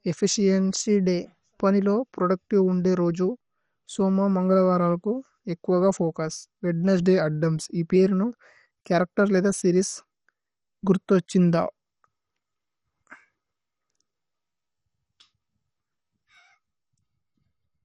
Efficiency. Day പനിലോ productive ഓന്ദേ രോജു സുമ്മ। മന്ഗലവരല് കു ഏകുഅഗ ഫോകുസ് വേദ്നേസ്സ് ദയ്। അദ്ദമ്സ് ഇപീരുന്നു കരക്തേര്ലേ ദ സേരിഏസ്। ഗുര്ഥു അഛിന്ദഓ।